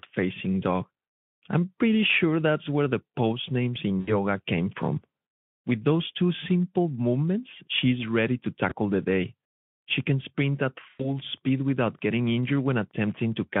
facing dog. I'm pretty sure that's where the pose names in yoga came from. With those two simple movements, she's ready to tackle the day. She can sprint at full speed without getting injured when attempting to